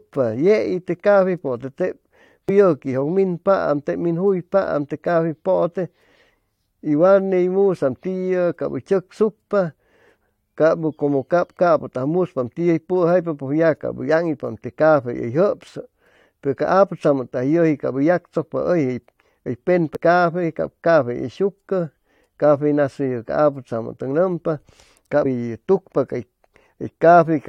yei te cafeypote tep yʉquiqjʉg minpaam tep min juypaam te cafey pʉte y wan ney musaam tiʉ cap hʉy tzʉcsucpa cap como capʉtʉgays muspam tiʉ hʉy pʉjaypapʉj ya cap hʉy aŋitpaam te cafey hʉy jʉpsʉ pe ca aputzmʉtʉgais yʉji cap hʉy tzʉcpa hʉyje hʉy penpa cafey cap cafey hʉyshucʉ cafey nas hʉyʉ ca aputzamʉtʉg nʉmpa cap hʉy tucpa ca cay cafey ca